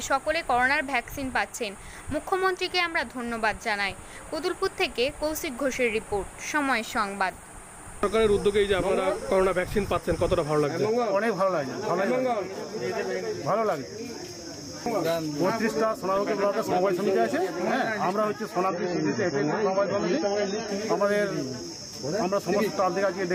সকলে করোনার ভ্যাকসিন পাচ্ছেন মুখ্যমন্ত্রীকে আমরা ধন্যবাদ জানাই কুদুরপুর থেকে কৌশিক ঘোষের রিপোর্ট সময় সংবাদ সরকারের উদ্যোগে এই যে আপনারা করোনা ভ্যাকসিন পাচ্ছেন কতটা ভালো লাগছে অনেক ভালো লাগছে ভালো লাগছে বত্রিশটা সোনামুখী ব্লকের সমবায় সমিতি আছে হ্যাঁ আমরা হচ্ছে সোনামুখী সমবায় সমিতি আমাদের আমরা সমস্ত দিকে আজকে